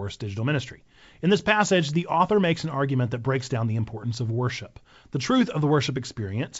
digital ministry. In this passage, the author makes an argument that breaks down the importance of worship. The truth of the worship experience